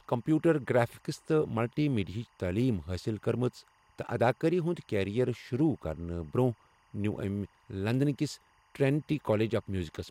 computer graphics تہٕ ملٹی میڈیاہٕچ تٔعلیٖم حٲصِل کٔرمٕژ تہٕ اداکٲری ہُنٛد کیریئر شروٗع کرنہٕ برٛونٛہہ نِیوٗ ٲٔمۍ لندنٕکِس ٹرینیٹی کالج آف میوزکَس